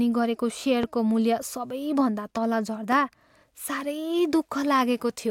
गरेको सेयरको मूल्य सबैभन्दा तल झर्दा साह्रै दुःख लागेको थियो।